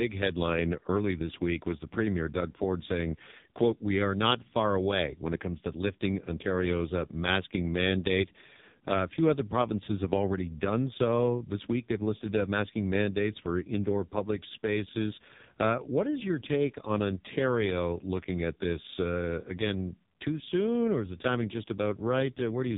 headline early this week was the Premier, Doug Ford, saying, quote, we are not far away when it comes to lifting Ontario's uh, masking mandate. Uh, a few other provinces have already done so. This week, they've listed uh, masking mandates for indoor public spaces. Uh, what is your take on Ontario looking at this? Uh, again, too soon, or is the timing just about right? Uh, where do you